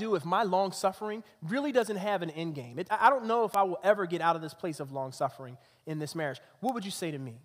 do if my long suffering really doesn't have an end game? It, I don't know if I will ever get out of this place of long suffering in this marriage. What would you say to me?